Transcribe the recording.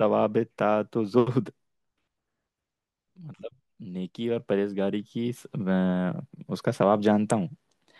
सवाब तात तो जुहद मतलब नेकी और परहेजगारी की स- अ, उसका सवाब जानता हूँ